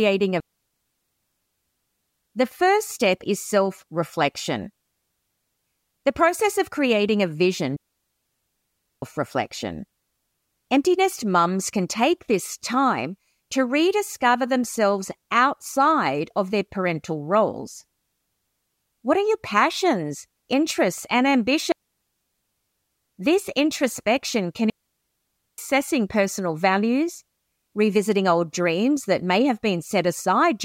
creating a The first step is self reflection. The process of creating a vision self reflection. Empty nest mums can take this time to rediscover themselves outside of their parental roles. What are your passions, interests, and ambitions? This introspection can reassessing personal values, revisiting old dreams that may have been set aside